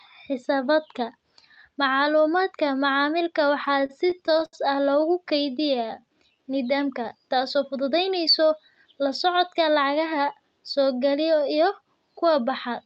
XisaabaadkaMacluumaadka macaamilka waxaa si toos ah loogu keydiyaa nidaamka, taasoo fududeysa la socodka lacagaha soo gala iyo kuwa baxa,